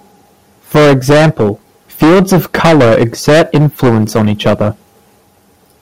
For example, fields of color exert influence on each other.